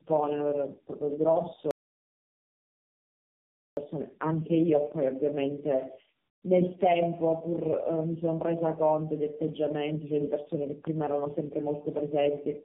gruppone ver- proprio grosso, persone, anche io poi ovviamente nel tempo pur eh, mi sono resa conto di atteggiamenti, cioè di persone che prima erano sempre molto presenti e